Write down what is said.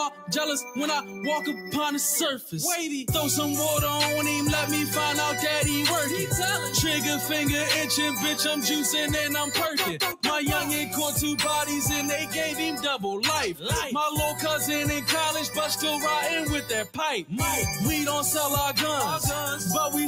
ah. Ma, jealous when I walk upon the surface. Wavy, Throw some water on him, let me find out that he working. Trigger finger itching, bitch, I'm juicing and I'm perking. My youngin' caught two bodies and they gave him double life. My little cousin in college, but still riding with Mike. Mike. We don't sell our guns, our guns. but we